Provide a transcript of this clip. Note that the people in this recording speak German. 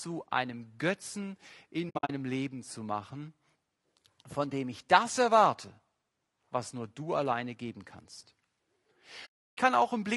zu einem Götzen in meinem Leben zu machen, von dem ich das erwarte, was nur du alleine geben kannst. kann auch im Blick